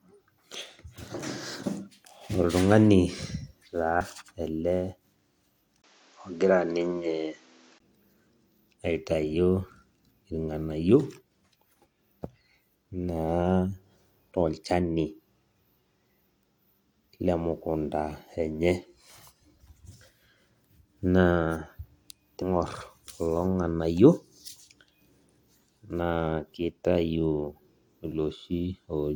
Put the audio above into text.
Oltungani taa ele ogira ninye aitau irnganayio na tolchani lemukunda enye na teningur kulo nganayio na kitau loshi